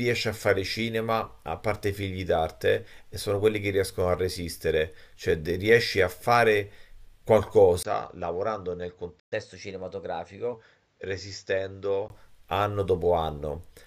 riesce a fare cinema, a parte i figli d'arte, e sono quelli che riescono a resistere, cioè de- riesci a fare qualcosa lavorando nel contesto cinematografico, resistendo anno dopo anno